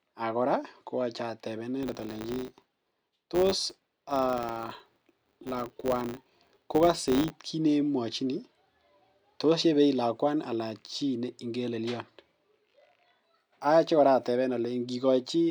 akora koyochei atebe inendet alenjin tos lakwani kokose iit kiit nenwochini tos yepe iit lakwani alan chii ne ingeleliot atyo kora ateben alei nginkochi